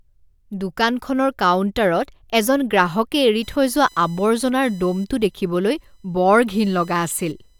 দোকানখনৰ কাউণ্টাৰত এজন গ্ৰাহকে এৰি থৈ যোৱা আবৰ্জনাৰ দ'মটো দেখিবলৈ বৰ ঘিণ লগা আছিল।